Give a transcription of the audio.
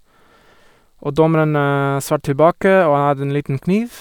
Og dommeren svarte tilbake, og han hadde en liten kniv.